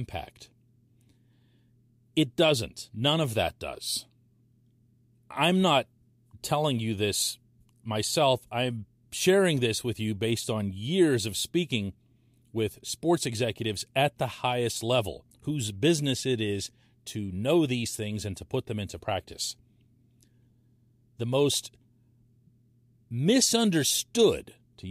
impact. It doesn't. None of that does. I'm not telling you this myself. I'm sharing this with you based on years of speaking with sports executives at the highest level, whose business it is to know these things and to put them into practice. The most misunderstood, to